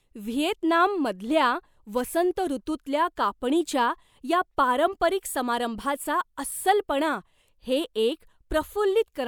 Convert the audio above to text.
व्हिएतनाममधल्या वसंत ऋतूतल्या कापणीच्या या पारंपरिक समारंभाचा अस्सलपणा हे एक प्रफुल्लित